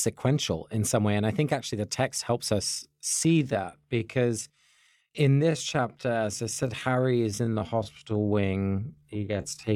sequential in some way. And I think actually the text helps us see that because in this chapter, as I said, Harry is in the hospital wing. He gets